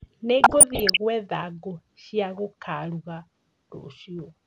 Nĩ ngũthiĩ gwetha ngũ cia gũkaruga rũciũ